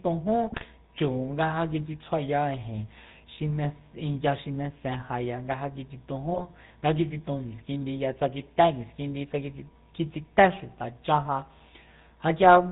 kinitojun chu nga ja kitsitsjuaya ijin xine ya xinesen jaya nga ja kitsitojun nga ja kitsiton niskindiya tsa kité niskindi tsa kitsité xutacha ja ja k'ia